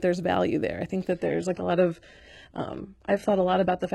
there's value there. I think that there's like a lot of, um, I've thought a lot about the fact